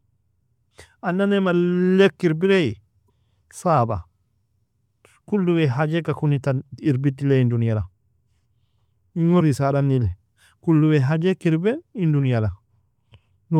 anane mallek irbirie saba, kulu wea hajek koni, tan irbidileia in dunyala, ingon risalanili, kulu wea hajek irben, in dunyala,